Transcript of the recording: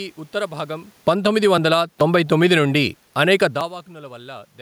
ఉత్తర భాగం పంతొమ్మిది వందల తొంభై తొమ్మిది నుండి అనేక దావాగ్నుల వల్ల